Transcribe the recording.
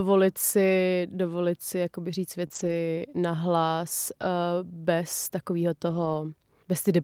dovolit si, dovolit si jakoby říct věci nahlas eh, bez takového toho bez ty